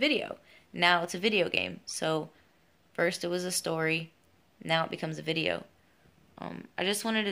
video. Now it's a video game. So first it was a story, now it becomes a video. Um, I just wanted to